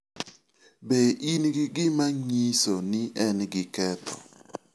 Be in gi gima nyiso ni en gi ketho?